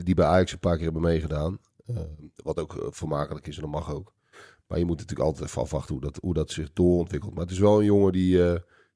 die bij Ajax een paar keer hebben meegedaan. wat ook vermakelijk is en dat mag ook. Maar je moet natuurlijk altijd even afwachten hoe dat, hoe dat zich doorontwikkelt. Maar het is wel een jongen die